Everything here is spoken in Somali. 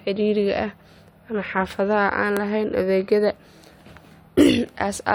ciriiriga ah ama xaafadaha aan lahayn adeegyada aas